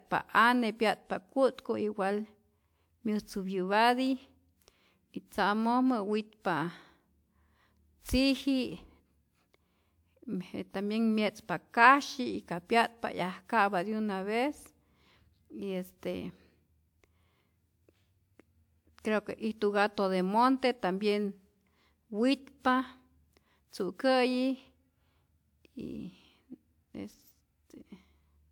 ane, pya'tpa ku'tku igual myäjtzäpyä'pati y tzamojmä witpa tziji y je tambien mye'tzpa kasyi y ka pya'tpa 'yajka'pa de una vez y este creo que ijtu gato de monte tambien witpa tzu'kä'yi y y